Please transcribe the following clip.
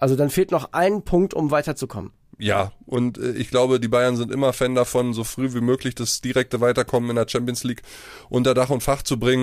Also dann fehlt noch ein Punkt, um weiterzukommen. Ja, und äh, ich glaube, die Bayern sind immer Fan davon, so früh wie möglich das direkte Weiterkommen in der Champions League unter Dach und Fach zu bringen,